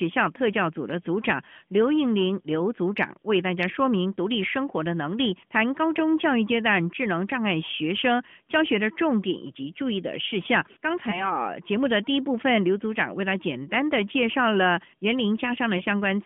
学校特教组的组长刘应玲刘组长，为大家说明独立生活的能力，谈高中教育阶段智能障碍学生教学的重点以及注意的事项。刚才啊，节目的第一部分，刘组长为了简单。的介绍了园林，加上了相关